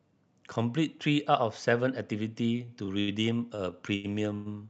complete three out of seven activity to redeem a premium